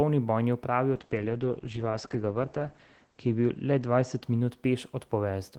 popolni bojni opravi odpeljal do živalskega vrta, ki je bil le dvajset minut peš od poveljstva.